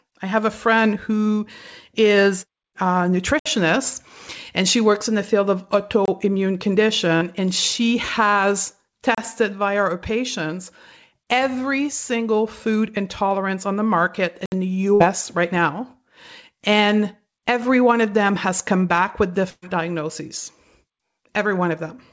I have a friend who is a nutritionist and she works in the field of autoimmune condition and she has tested via her patients every single food intolerance on the market in the US right now. And every one of them has come back with different diagnoses. Every one of them.